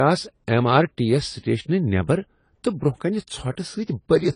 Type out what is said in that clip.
درٛاس M R T S سٹیشنہٕ نیبر تہٕ برٛۄنٛہہ کنہ ژھۄٹہٕ سۭتۍ بٔرتھ